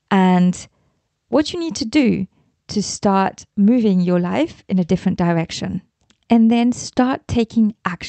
and what you need to do to start moving your life in a different direction. And then start taking